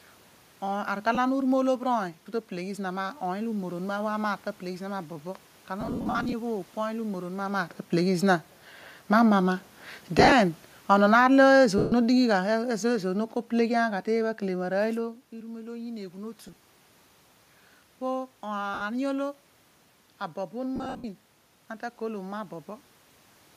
aru kaer olo ann uru moolebhir oony porto peheghi ding maabobo biaani ubhobh po pony olo umor relaziza he, hana, den mononeer alo ezoor no dighigha, ezour ho peleghiangha tecbha kele ma arvog olo ira me oyiin eghunota pu ani olo abobo onume abhin anu ta kol uma bobo,